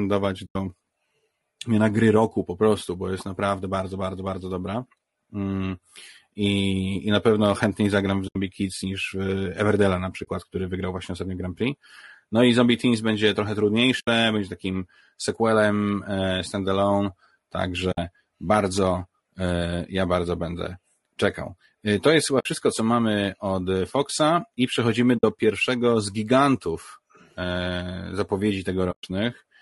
pretendować do miana gry roku po prostu, bo jest naprawdę bardzo, bardzo, bardzo dobra. Mm. I, I na pewno chętniej zagram w Zombie Kids niż w Everdela na przykład, który wygrał właśnie ostatnio Grand Prix. No i Zombie Teens będzie trochę trudniejsze, będzie takim sequelem e, standalone, także bardzo, e, ja bardzo będę czekał. E, to jest chyba wszystko, co mamy od Foxa i przechodzimy do pierwszego z gigantów zapowiedzi tegorocznych.